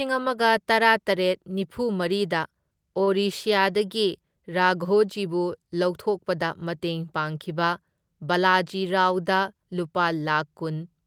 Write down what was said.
ꯑꯃꯒ ꯇꯔꯥꯇꯔꯦꯠ ꯅꯤꯐꯨꯃꯔꯤꯗ ꯑꯣꯔꯤꯁ꯭ꯌꯥꯗꯒꯤ ꯔꯥꯘꯣꯖꯤꯕꯨ ꯂꯧꯊꯣꯛꯄꯗ ꯃꯇꯦꯡ ꯄꯥꯡꯈꯤꯕ ꯕꯥꯂꯥꯖꯤ ꯔꯥꯎꯗ ꯂꯨꯄꯥ ꯂꯥꯛꯈ ꯀꯨꯟ